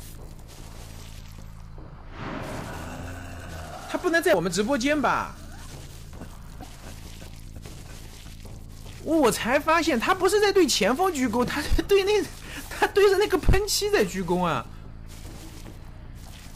他不能在我们直播间吧？我才发现他不是在对前方鞠躬，他是对那他对着那个喷漆在鞠躬啊！